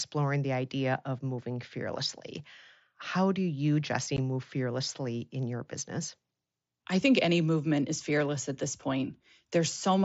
exploring the idea of moving fearlessly. How do you, Jessie, move fearlessly in your business? I think any movement is fearless at this point. There's so